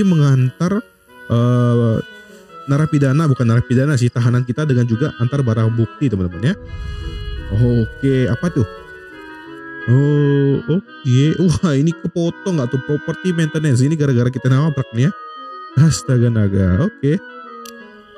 mengantar uh, narapidana bukan narapidana sih tahanan kita dengan juga antar barang bukti teman-teman ya. Oke, apa tuh? Oh oke, okay. wah ini kepotong nggak tuh property maintenance ini gara-gara kita nabrak nih ya. Astaga naga, oke. Okay.